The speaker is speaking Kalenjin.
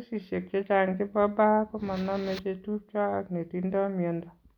Kesishek chechang chepo pah komaname chetupcho ak netindoi miondo